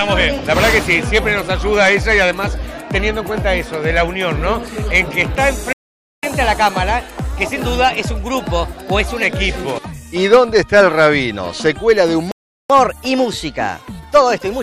estamos bien. La verdad que sí, siempre nos ayuda ella y además teniendo en cuenta eso, de la unión, ¿no? En que está enfrente a la cámara, que sin duda es un grupo o es un equipo. ¿Y dónde está el rabino? Secuela de humor y música. Todo esto y mucho